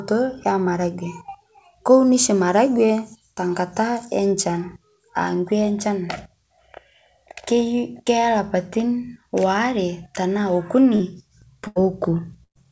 e maragwe keuniboshi maragwe tenkata enchan keeya lapatin aare taanaa okuni peoku